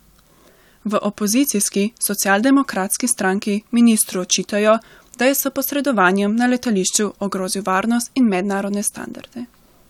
V opozicijski socialdemokratski stranki ministru očitajo, da je s posredovanjem na letališču ogrozil varnost in mednarodne standarde.